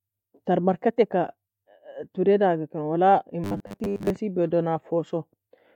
ter murkati ka toure dago wala en markati gasie dou nafo soe